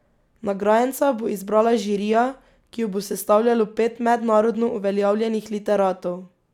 Nagrajenca bo izbrala žirija, ki jo bo sestavljalo pet mednarodno uveljavljenih literatov.